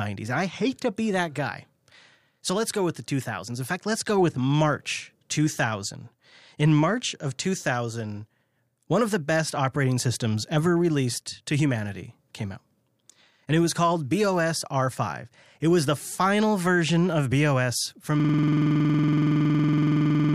90s. I hate to be that guy. So let's go with the 2000s. In fact, let's go with March 2000. In March of 2000, one of the best operating systems ever released to humanity came out. And it was called BeOS R5. It was the final version of BeOS from